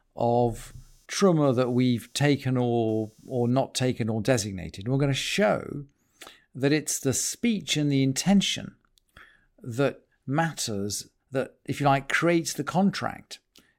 of truma that we've taken or or not taken or designated. We're going to show that it's the speech and the intention that matters that if you like creates the contract